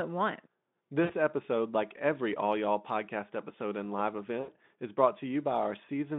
at once. This episode, like every All Y'all podcast episode and live event, is brought to you by our season